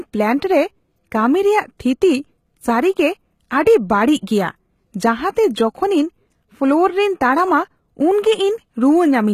plant ᱨᱮ ᱠᱟᱹᱢᱤ ᱨᱮᱭᱟᱜ ᱛᱷᱤᱛᱤ ᱥᱟᱹᱨᱤᱨᱟᱜ ᱨᱮᱹᱰᱤ ᱵᱟᱹᱲᱤᱡ ᱜᱮᱭᱟ, ᱡᱟᱦᱟᱸᱛᱮ ᱡᱚᱠᱷᱚᱱ ᱤᱧ ᱯᱷᱞᱚᱨ ᱨᱮᱧ ᱛᱟᱲᱟᱢᱟ ᱩᱵᱜᱮ ᱤᱧ ᱨᱩᱣᱟᱹ ᱧᱟᱢᱮᱧᱟ